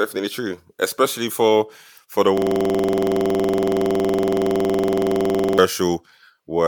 definitely true, especially for for the controversial words